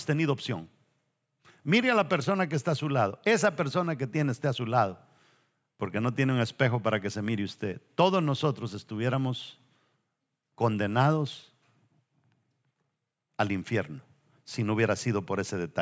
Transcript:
tenido opción. Mire a la persona que está a su lado, esa persona que tiene esté a su lado, porque no tiene un espejo para que se mire usted. Todos nosotros estuviéramos condenados al infierno si no hubiera sido por ese detalle.